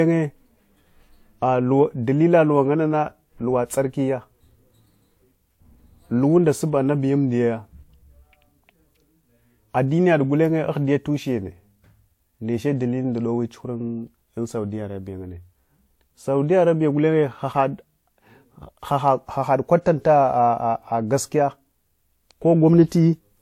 gulenyt luwa dihllyluwa nganang luwa tsarlsys luwundr sub amna umdiyaya addiniyad gulenye agndiys tushenn necht dillinds dowi dachugwmn un sodiya arbiya ngannt saudiya arabiys gulenye ghaghaghaghad lwalanls ah'ah gasosiys kogomna